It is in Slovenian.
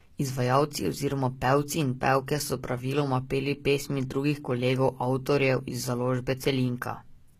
Izvajalci oziroma pevci in pevke so praviloma peli pesmi drugih kolegov avtorjev iz založbe Celinka.